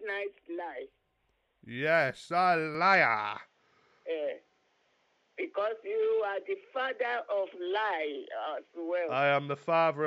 lies. Yes, a liar. Uh, because you are the father of lies as well. I am the father